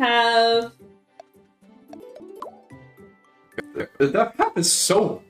have that path is so